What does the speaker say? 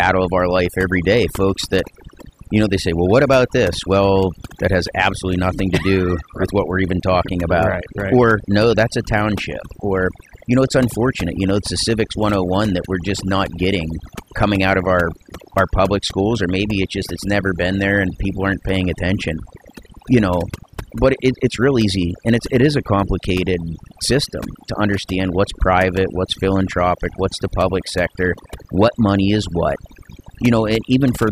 battle of our life every day, folks. That you know they say, well, what about this? Well that has absolutely nothing to do with what we're even talking about. Right, right. Or no, that's a township. Or you know, it's unfortunate. You know, it's the civics 101 that we're just not getting coming out of our our public schools, or maybe it's just it's never been there and people aren't paying attention. You know, but it, it's real easy, and it's it is a complicated system to understand what's private, what's philanthropic, what's the public sector, what money is what. You know, and even for